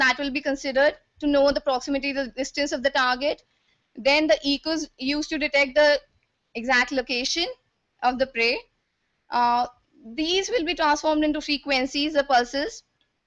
That will be considered to know the proximity, the distance of the target. Then the echo is used to detect the exact location of the prey. Uh, these will be transformed into frequencies, the pulses,